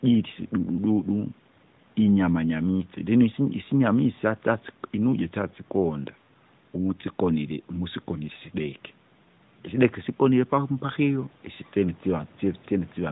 sidudu dudu, inyama nyamitse lilo isi- isinyama isyasa siki- inuje syasikonda, uvusikonile, uvusikoni isi- sideki. Isideke igolile pamu pakilo, isitsene siwa sefu syene siva